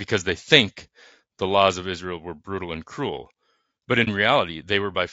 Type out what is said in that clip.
because they think the laws of Israel were brutal and cruel, but in reality, they were by